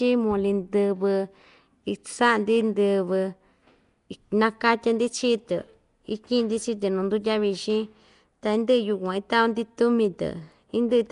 muli ndɨvɨ isa'a‑ndi ndɨvɨ inakatya‑ndi chii‑tɨ ityi'i‑ndi chii‑tɨ nu ndutya vixin ta indɨ'ɨ yukuan itava‑ndi tumi‑tɨ indɨ'ɨ